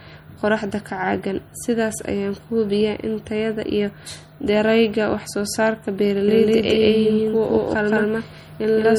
qorrax ka caagan. Sidaas ayaan ku hubiyaa in tayada iyo darayga wax soo saarka beeralayda ay yihiin kuwo u qalma in la